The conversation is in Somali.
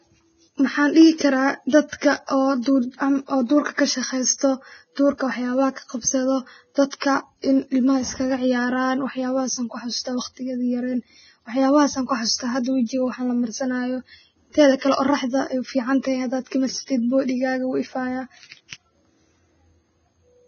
Maxaan dihi karaa dadka oo duurka kashaqeesto, durka wax yaabaha kaqabsado, dadka in ilmaha iskaga ciyaaran, wax yaabahaas ayaan kuxasuusta waqtiyadi aan yareen, hada wajiga wax lamarsanaayo, teeda kale oraxda ayeey ufican tahay inaad kamarsatid body gaaga wuu ifaaya.